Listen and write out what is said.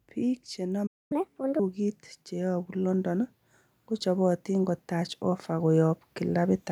Biik chenome bunduki cheyobu london kochobotin kotach ofa koyob kiilabit